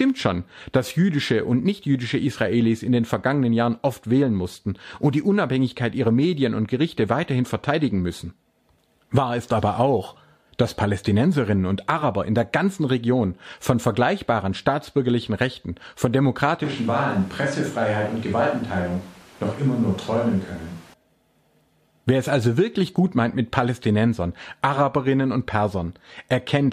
stimmt schon, dass jüdische und nichtjüdische Israelis in den vergangenen Jahren oft wählen mussten und die Unabhängigkeit ihrer Medien und Gerichte weiterhin verteidigen müssen. Wahr ist aber auch, dass Palästinenserinnen und Araber in der ganzen Region von vergleichbaren staatsbürgerlichen Rechten, von demokratischen Wahlen, Pressefreiheit und Gewaltenteilung noch immer nur träumen können. Wer es also wirklich gut meint mit Palästinensern, Araberinnen und Persern, erkennt,